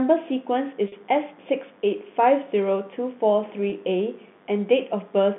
number sequence is S six eight five zero two four three A and date of birth